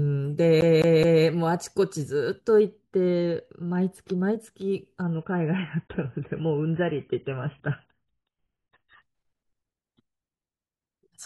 ん。で、もうあちこちずっと行って、毎月毎月、あの、海外だったので、もううんざりって言ってました。